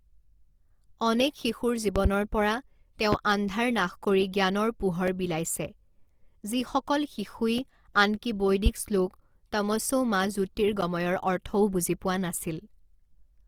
অনেক শিশুৰ জীৱনৰ পৰা তেওঁ আন্ধাৰ নাশ কৰি জ্ঞানৰ পোহৰ বিলাইছে, যিসকল শিশুই আনকি বৈদিক শ্লোক তমশো মা জ্যোতিৰ্গময়ঃ ৰ অৰ্থও বুজি পোৱা নাছিল।